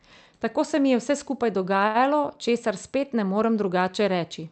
Tako se mi je vse skupaj dogajalo, česar spet ne morem drugače reči.